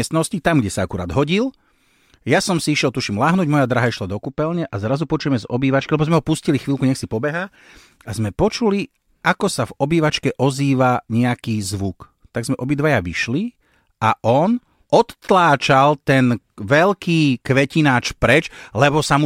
miestnosti, tam, kde sa akurát hodil. Ja som si išiel, tuším, lahnuť, moja drahá išla do kúpeľne a zrazu počujeme z obývačky, lebo sme ho pustili chvíľku, nech si pobeha, a sme počuli, ako sa v obývačke ozýva nejaký zvuk. Tak sme obidvaja vyšli a on odtláčal ten veľký kvetináč preč, lebo sa